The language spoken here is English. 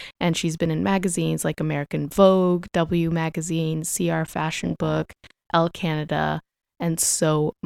And she's been in magazines like American Vogue, W Magazine, CR Fashion Book, Elle Canada, and so